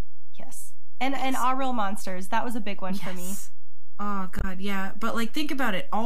Yes. And yes. and Aaahh!!! Real Monsters, that was a big one yes. for me. Oh god, yeah. But like think about it, all